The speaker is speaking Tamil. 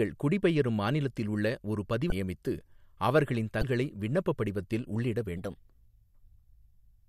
குடிபெயரும் மாநிலத்தில் உள்ள ஒரு பதிவுபெற்ற நியமித்து, அவர்களின் தகவல்களை விண்ணப்பப் படிவத்தில் உள்ளிட வேண்டும்.